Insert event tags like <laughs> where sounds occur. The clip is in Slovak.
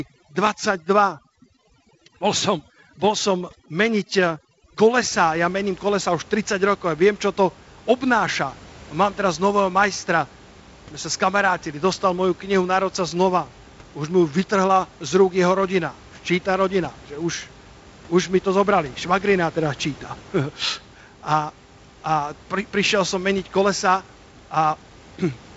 22. Bol som, bol som meniť eh, kolesa, ja mením kolesa už 30 rokov a viem, čo to obnáša. Mám teraz nového majstra, my sa skamarátili, dostal moju knihu národca znova. Už mu vytrhla z rúk jeho rodina, už číta rodina, že už už mi to zobrali. Švagrina teda číta. <laughs> a a pri, prišiel som meniť kolesa a <clears throat>